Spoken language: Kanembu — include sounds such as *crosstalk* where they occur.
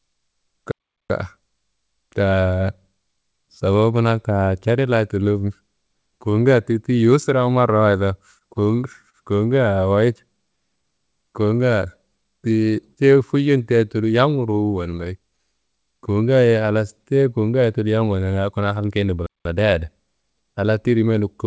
*hesitation* sobowo kuna *hesitation* ceri la tullo *hesitation* kowunga ti ti sirawu marrawayit do *noise* *hesitation* kowunga, kowunga awoyi, kowunga tiyi tiye foyiyor tia tudu yam ruwu wanumbayi, kowungaye halas tiye kowunga tudu yam wanumbayi kuna hal keyende buladia yadi. Halas ti rimia di